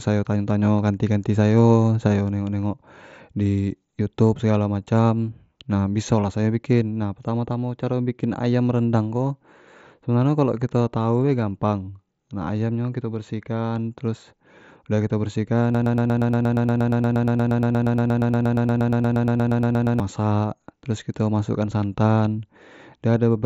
sayo tanyo tanyo kanti kanti sayo, sayo nengok nengok di di youtube segalo macam nah biso lah sayo bikin, nah pertamo pertamo caro bikin ayam rendang ko, sebenarnyo kalau kito tau bae gampang, nah ayam nyo kito bersih kan, terus sudah kito bersihkan masak terus kito masuk kan santan, terus ado